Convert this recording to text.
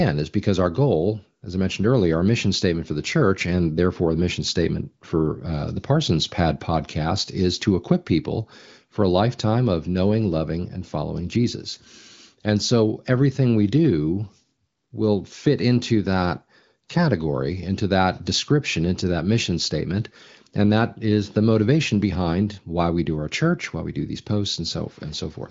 again is because our goal as I mentioned earlier, our mission statement for the church, and therefore the mission statement for uh, the Parsons Pad podcast, is to equip people for a lifetime of knowing, loving, and following Jesus. And so everything we do will fit into that category, into that description, into that mission statement. And that is the motivation behind why we do our church, why we do these posts, and so and so forth.